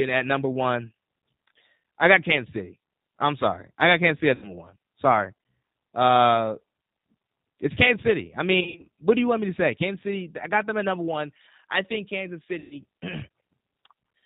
then at number one, I got Kansas City. I'm sorry. I got Kansas City at number one. Sorry. Uh it's Kansas City. I mean, what do you want me to say? Kansas City, I got them at number one. I think Kansas City,